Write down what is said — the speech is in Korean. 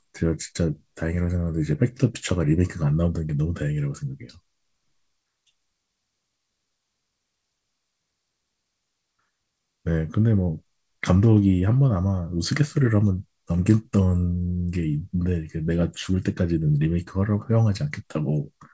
제가 진짜 다행이라고 생각하는데 이제 백투더 피처가 리메이크가 안 나온다는 게 너무 다행이라고 생각해요 네, 근데 뭐, 감독이 한번 아마 우스갯소리로 한번 넘겼던 게 있는데, 이게 내가 죽을 때까지는 리메이크 허- 허용하지 않겠다고.